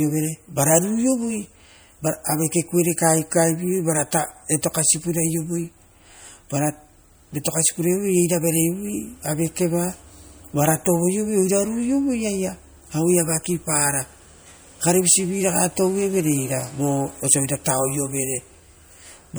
vara aioiovoi, aueke kuiro, etokusi puraiovoi, era kuepieovoi avekeva vara toiovoi itoroiovoi aia awe ia vakipara. Garevisivinaga touevere ei ra osia oira tavoi overe,